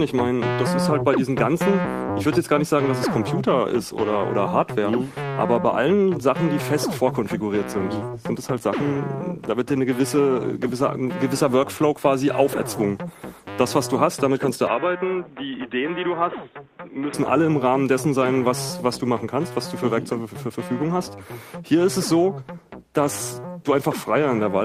Ich meine, das ist halt bei diesen ganzen, ich würde jetzt gar nicht sagen, dass es Computer ist oder, oder Hardware, aber bei allen Sachen, die fest vorkonfiguriert sind, sind es halt Sachen, da wird dir eine gewisse, gewisser, ein gewisser Workflow quasi auferzwungen. Das, was du hast, damit kannst du arbeiten. Die Ideen, die du hast, müssen alle im Rahmen dessen sein, was, was du machen kannst, was du für Werkzeuge zur Verfügung hast. Hier ist es so, dass du einfach freier in der Wahl